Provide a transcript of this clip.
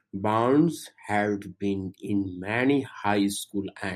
Burns had been in many high-school and